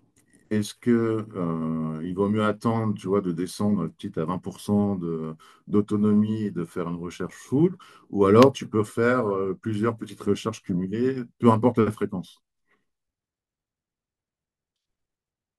est-ce que euh, il vaut mieux attendre, tu vois, de descendre petit à 20% de, d'autonomie et de faire une recherche full, ou alors tu peux faire euh, plusieurs petites recherches cumulées, peu importe la fréquence.